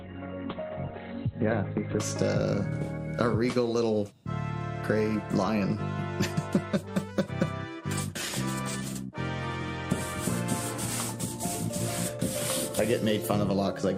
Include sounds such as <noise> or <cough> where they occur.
yeah, he's just uh, a regal little gray lion. <laughs> I get made fun of a lot because I